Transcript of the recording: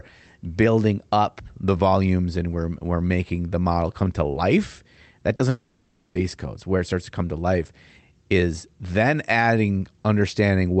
building up the volumes and we're we're making the model come to life. That doesn't base coats. Where it starts to come to life is then adding understanding